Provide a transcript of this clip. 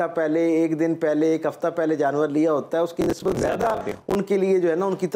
पहले एक दिन पहले एक हफ़्ता पहले जानवर लिया होता है उसकी नस्बत ज़्यादा उनके लिए जो है ना उनकी